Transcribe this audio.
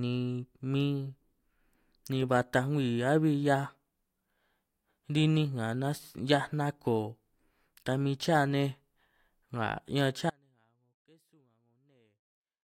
ninin min ni ba taaj ngwii a'bbi hiaj rininj nga nas hiaj nako ta min cha nej nga ñan cha